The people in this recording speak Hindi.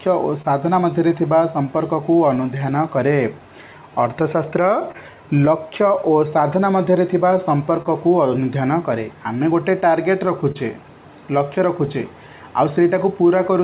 ओ साधना मध्य सम्पर्कको अनुध्ना क्या अर्थशास्त्र लक्ष्य ओ साधना मध्य सम्पर्कको अनुधान क्या आमे गए टगेट रुछे लक्ष्य रकुछे आईटा को पूरा